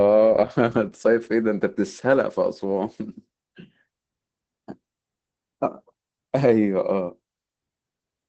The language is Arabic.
اه تصيف ايه ده انت بتسهلق في اسوان آه، ايوه اه